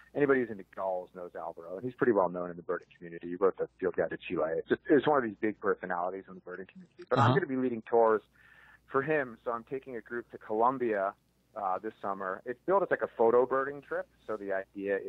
anybody who's into gulls knows Alvaro, and he's pretty well known in the birding community. He wrote the Field Guide to Chile. It's, just, it's one of these big personalities in the birding community. But uh-huh. I'm going to be leading tours for him, so I'm taking a group to Colombia uh, this summer. It's billed as like a photo birding trip, so the idea is